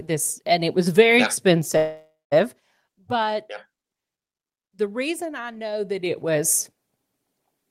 this, and it was very expensive. But the reason I know that it was,